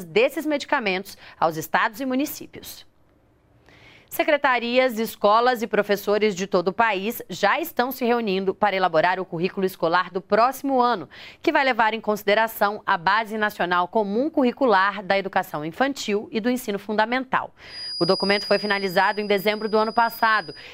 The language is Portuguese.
desses medicamentos aos estados e municípios. Secretarias, escolas e professores de todo o país já estão se reunindo para elaborar o currículo escolar do próximo ano, que vai levar em consideração a Base Nacional Comum Curricular da Educação Infantil e do Ensino Fundamental. O documento foi finalizado em dezembro do ano passado